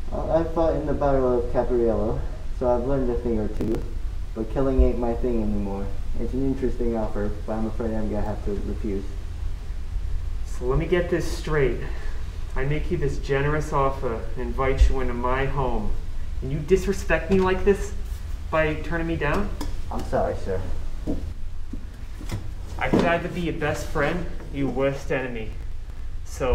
Uh, I fought in the Battle of Capriello, so I've learned a thing or two but killing ain't my thing anymore. It's an interesting offer, but I'm afraid I'm gonna have to refuse. So let me get this straight. I make you this generous offer and invite you into my home, and you disrespect me like this by turning me down? I'm sorry, sir. I could either be your best friend or your worst enemy. So